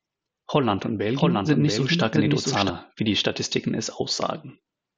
Holland und Belgien sind nicht so starke Nettozahler, wie die Statistiken es aussagen.